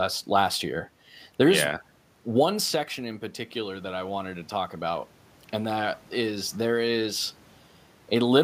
last last year. There's yeah. one section in particular that I wanted to talk about, and that is there is a